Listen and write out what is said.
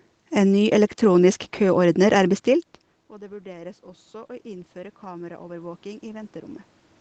En ny elektronisk køordner er bestilt, og det vurderes også å innføre kameraovervåking i venterommet.